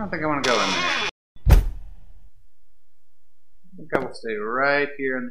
don't think I want to go in there. I think I will stay right here in